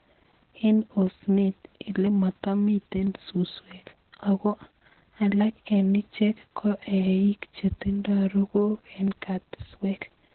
osnet elemotomiten suswek ak ko alak en ichek ko eiik chetindo rokook en katiswek,